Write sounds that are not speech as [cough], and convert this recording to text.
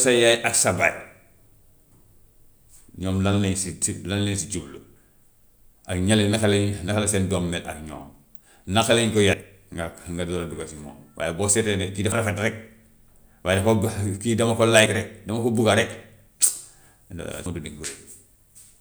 sa yaay ak sa baay, ñoom lan lañu si si lan lañu si jublu, ak ñële naka lañuy naka la seen doom mel ak ñoom, naka lañ ko yaree, nga, nga door a dugga si moom. Waaye boo seetee ne kii dafa rafet rek, waaye boo kii dama ko likej rek, dama ko bugga rek [noise] moytuwut dinga ko rëccu,